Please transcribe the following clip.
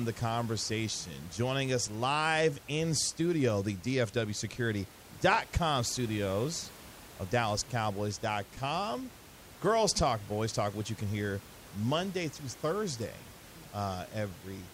the conversation. Joining us live in studio, the DFWsecurity.com studios of DallasCowboys.com. Girls Talk, Boys Talk, which you can hear Monday through Thursday mm. uh, every